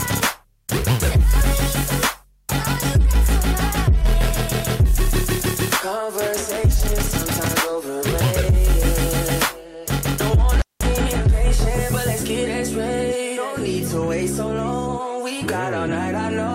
alone We got all night, I